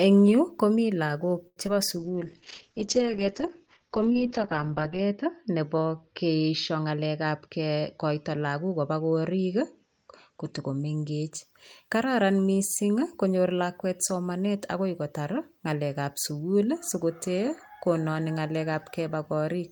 Eng yu ko mi lagok chepo sukul. Icheket komito kampaket nepo keesho ng'alekap kekoito lagok kopa korik kotakomenkechen. Kararan mising konyor lakwet somanet akoi kotar ng'alekap sukul sikotee kononi ng'alekap kepa korik.